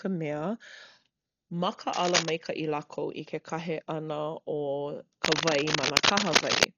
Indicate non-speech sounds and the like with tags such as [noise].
ka mea [gasps] makaʻala maikaʻi lākou i ke kahe ʻana o ka wai ma nā kahawai.